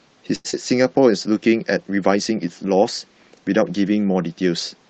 he said Singapore is looking at revising its laws without giving more details